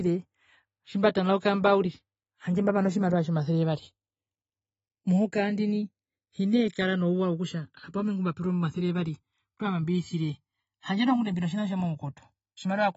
tjimbatanauka mba uriri, handje mbamana otjimariva tjo tjomasere yevari. Muhuka yandina hinee kara nouwa wokutja hapo owami ngupaperwe omasere yevari kurama mbi isire handje noho ngunda mbina otjina tjo moukoto. Otjimariva